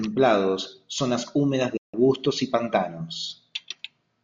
templados, zonas húmedas de arbustos y pantanos.